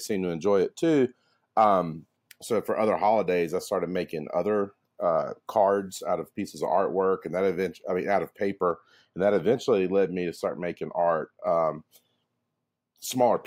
seem to enjoy it too. Um, so for other holidays, I started making other uh, cards out of pieces of artwork, and that eventually, I mean, out of paper, and that eventually led me to start making art, um, smaller